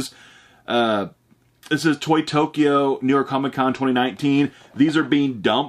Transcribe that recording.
Uh, this is Toy Tokyo New York Comic Con 2019. These are being dumped